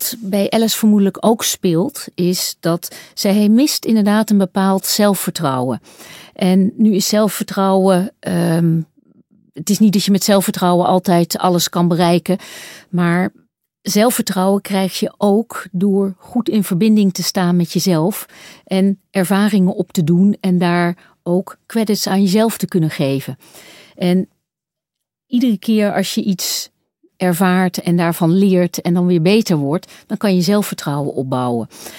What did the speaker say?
bij Alice vermoedelijk ook speelt, is dat zij mist inderdaad een bepaald zelfvertrouwen. En nu is zelfvertrouwen. Ehm, het is niet dat je met zelfvertrouwen altijd alles kan bereiken. Maar Zelfvertrouwen krijg je ook door goed in verbinding te staan met jezelf en ervaringen op te doen en daar ook credits aan jezelf te kunnen geven. En iedere keer als je iets ervaart en daarvan leert en dan weer beter wordt, dan kan je zelfvertrouwen opbouwen.